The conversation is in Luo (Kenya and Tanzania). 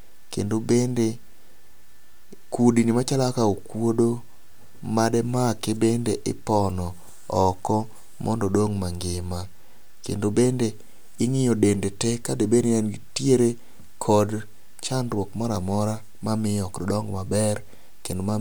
kendo bende kudni machalo kaka okuodo made make. Bende ipono oko mondo odong' mangima kendo bende ing'iyo dende tee kadibed ni entiere gi chandruok moramora mamiyo ok odong maber kendo